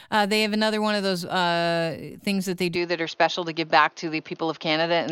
Uh, they have another one of those uh, things that they do that are special to give back to the people of Canada and